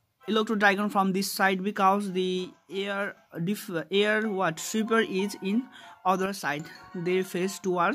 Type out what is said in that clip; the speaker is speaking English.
electro dragon from this side because the air diff air what sweeper is in other side they face towards